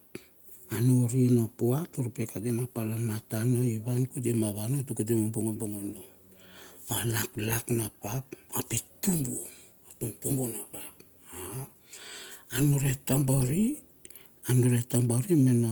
ano rina pua tur pai kati ma palamatana ivan kuti ma vana tuk utuma mo bongobongono alaklak na pap ap itubu atumtumbu na pap anure tabari anure tabari mena